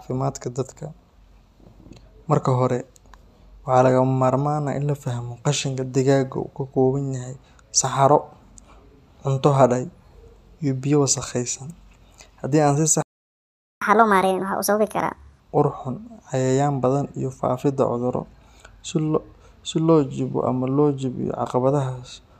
caafimaadka dadka. Marka hore, waxaa lagama maarmaan ah in la fahmo in qashinka digaagga uu ka kooban yahay saxaro, cunto hadhay, iyo biyo wasakhaysan. Haddii aan si sax ah loo maareynin, waxa uu sababi karaa ur xun, cayayaan badan, iyo faafidda cudurro. Si loo jibo ama loo jebiyo caqabaddaas,